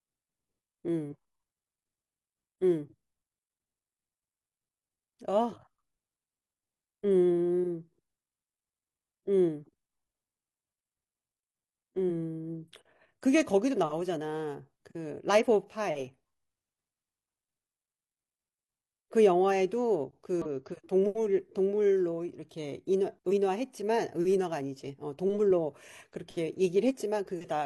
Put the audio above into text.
응, 응. 어, 음, 음, 음. 그게 거기도 나오잖아. 그 라이프 오브 파이. 그 영화에도 그, 그 동물, 동물로 이렇게 인화, 의인화했지만, 의인화가 아니지. 어, 동물로 그렇게 얘기를 했지만, 그게 다